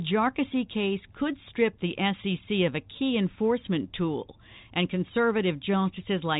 Jarkesy case could strip the SEC of a key enforcement tool, and conservative justices like